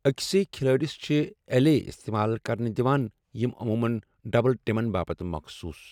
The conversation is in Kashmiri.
اَکسٕیہ كھِلٲڈِس چھِ ایلے استمال كرنہٕ دِوان یِم عمومن ڈبل ٹِمن باپت مخصوص